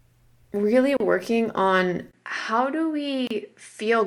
really working on how do we feel